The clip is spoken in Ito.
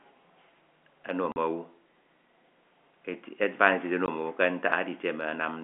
one mmowu eti afan eti eti ono mmo wu ke ntak edi etie emi anamde